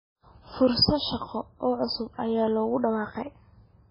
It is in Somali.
Fursado shaqo oo cusub ayaa lagu dhawaaqay.